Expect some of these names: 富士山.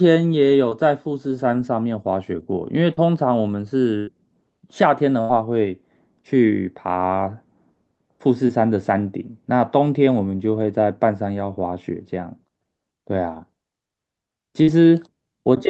前也有在富士山上面滑雪过，因为通常我们是夏天的话会去爬富士山的山顶，那冬天我们就会在半山腰滑雪这样。对啊。其实我建